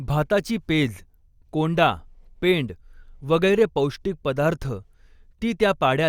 भाताची पेज, कोंडा, पेंड, वगैरे पौष्टिक पदार्थ ती त्या पाड्याला